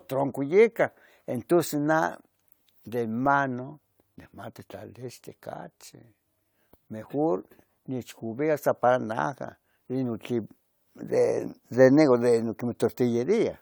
tronco yica, entons nah de mano, niman titlalilistehcatzin, mejor nechcouia san para naah inon tlen de ne de tortilleria